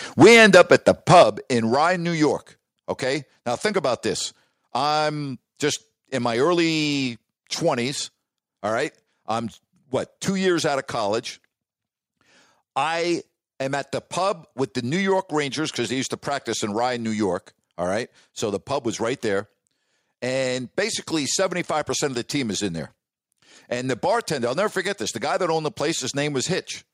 We end up at the pub in Rye, New York. Okay. Now think about this. I'm just in my early 20s. All right. I'm what, two years out of college. I am at the pub with the New York Rangers because they used to practice in Rye, New York. All right. So the pub was right there and basically 75% of the team is in there. And the bartender, I'll never forget this. The guy that owned the place, his name was Hitch.